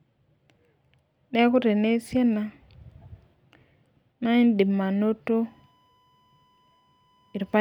neeku tneesi ena naa idim anoto irpaek